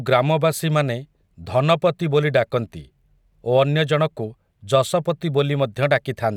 ଗ୍ରାମବାସୀମାନେ ଧନପତି ବୋଲି ଡାକନ୍ତି, ଓ ଅନ୍ୟଜଣକୁ, ଯଶପତି ବୋଲି ମଧ୍ୟ ଡାକିଥାନ୍ତି